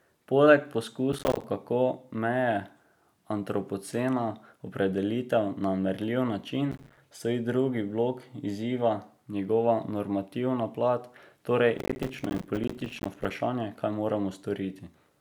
Poleg poskusov, kako meje antropocena opredeliti na merljiv način, stoji drugi blok izziva, njegova normativna plat, torej etično in politično vprašanje, kaj moramo storiti.